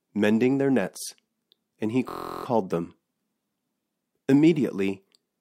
mending their nets, and he called them. Immediately